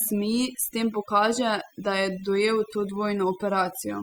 nasmeji, s tem pokaže, da je dojel to dvojno operacijo.